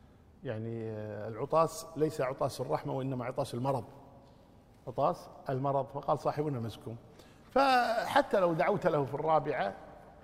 يعني العطاس ليس عطاس الرحمة وإنما عطاس المرض عطاس المرض فقال صاحبنا مزكوم فحتى لو دعوت له في الرابعة